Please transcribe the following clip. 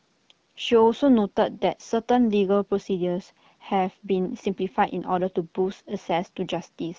she also noted that certain legal procedures have been simplified in order to boost access to justice